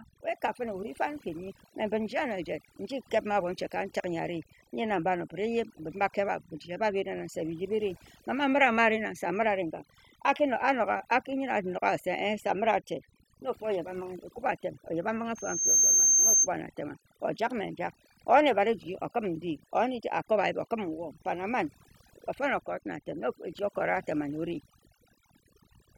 Eka ori fan fin nyi? Nnji ano ejen, nji kep ma abhonchi ka ntek yi ari na me se mba kep wue eyehe se biji ebah biri nan? Biri. Mama amet ama ari nan? Se amet ari nga. Aki ayenne anongha? Se amet ahe. Na ofo oyhebambinghe ambi afo ano oman. Ojak me njak oyen ehbat eji okaram ndi oyen nkop ayip araram nwo. Mpan aman ofon okot. Na eji okot na ntem nne ori